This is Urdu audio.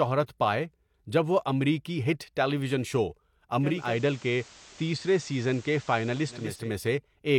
شہرت پائیں جب وہ امریکی hit television show American Idol کے تیسرے سیزن کے فائنلسٹ میں سے ایک